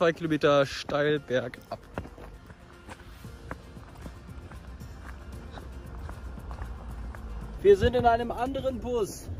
Kilometer steil bergab. Wir sind in einem anderen Bus.